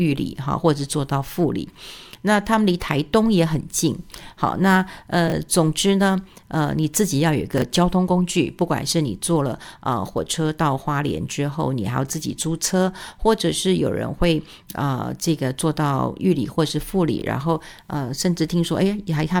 玉里哈，或者是坐到富里。那他们离台东也很近，好，那呃，总之呢，呃，你自己要有一个交通工具，不管是你坐了呃火车到花莲之后，你还要自己租车，或者是有人会啊，这个坐到玉里或是富里，然后呃，甚至听说哎，还他